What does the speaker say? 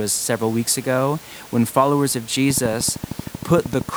was several weeks ago, when followers of Jesus put the